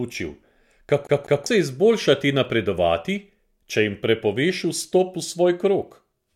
naučil, kako se izboljšati in napredovati, če jim prepoveš vstop v svoj krog?